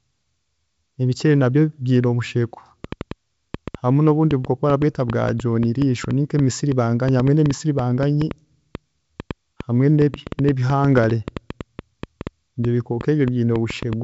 ebicere nabyo byiine obushegu, hamwe nobundi bukooko barabweeta bwa John riisho ninka emisiribanganyi, hamwe nemisiribangangayi hamwe nebihangare, ebikooko ebyo byeine obushegu,